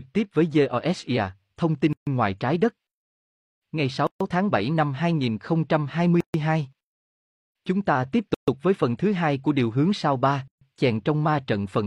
tiếp với JOSIA, thông tin ngoài trái đất. Ngày 6 tháng 7 năm 2022. Chúng ta tiếp tục với phần thứ hai của điều hướng sau 3, chèn trong ma trận phần